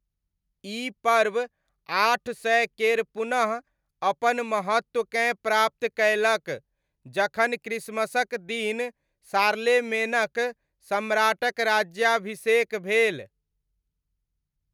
ई पर्व आठ सय केर पुनः अपन महत्वकेँ प्राप्त कयलक जखन क्रिसमसक दिन शार्लेमेनक सम्राटक राज्याभिषेक भेल।